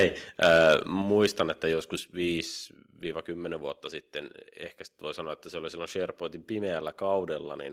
hei, äh, muistan, että joskus 5-10 vuotta sitten, ehkä sit voi sanoa, että se oli silloin SharePointin pimeällä kaudella, niin